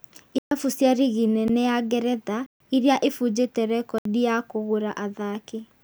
irabu cia rigi nene ya Ngeretha iria ibunjĩte rekondi ya kũgũra athaki